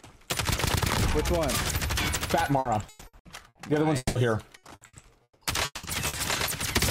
Which one? Fat Mara. The other one's here.